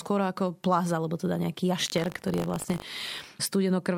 skoro ako plaza, alebo teda nejaký jašter, ktorý je vlastne studenokrvec,